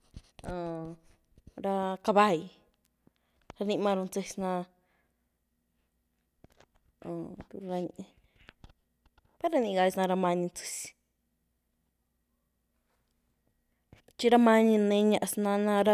amm- ra cabai, rani maru nziez na, amm- turu ra ni par ra nigazi na ra manyí ni ziez chi ra manyní neniaz na ra